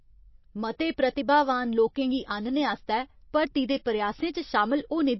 मते प्रतिभावान लोकें गी आह्नने आस्तै भर्ती दे प्रयासें च शामल होने